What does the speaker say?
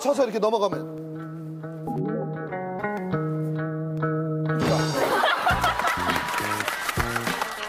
쳐서 이렇게 넘어가면.